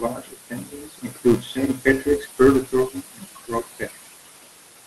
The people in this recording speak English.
large attendance include Saint Patrick's Purgatory and Croagh Patrick.